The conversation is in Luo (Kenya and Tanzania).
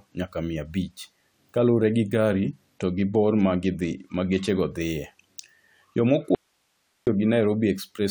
nyaka mia abich kaluore gi gari togi bor magidhi, ma geche go dhiye. Yoo mokuongo tiyo gi Nairobi expressway